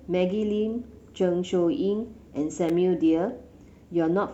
Maggie Lim Zeng Shouyin and Samuel Dyer you are not